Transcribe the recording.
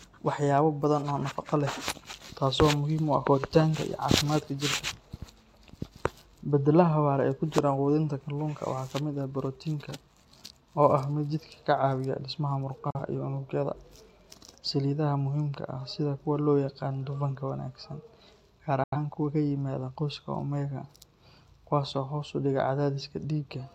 waxyaabo badan oo nafaqo leh, taasoo muhiim u ah koritaanka iyo caafimaadka jidhka. Bedeladaha wara ee ku jira qudinta kalluunka waxaa kamid ah borotiinka, oo ah mid jidhka ka caawiya dhismaha murqaha iyo unugyada, saliidaha muhiimka ah sida kuwa loo yaqaan dufanka wanaagsan, gaar ahaan kuwa ka yimaada qoyska oomega, kuwaasoo hoos u dhiga cadaadiska dhiigga